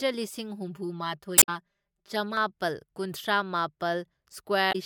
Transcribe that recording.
ꯂꯤꯁꯤꯡ ꯍꯨꯝꯐꯨ ꯃꯥꯊꯣꯢꯒ ꯆꯥꯝꯃꯥꯄꯜ ꯀꯨꯟꯊ꯭ꯔꯥꯃꯥꯄꯜ ꯁꯀ꯭ꯋꯥꯔ